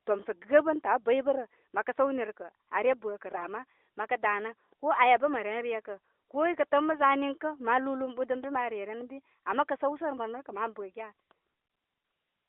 tomsə gə'bə'n tə abəybə'bə'rə mə kə səw ni rə kə' are bə kə rə ama mo kə danə ko aya bə' mə ren re kə ko i kə tə'ə' ə'n mi za niŋkə' ma lubarubarlubarn ɓudə bi ma re ren ən bi ama kə səwsəm re nə' kə' ma bə giya.